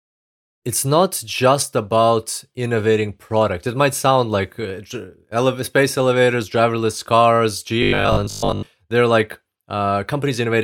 it's not just about innovating product. It might sound like uh, ele- space elevators, driverless cars, Gmail, and so on. They're like uh, companies innovating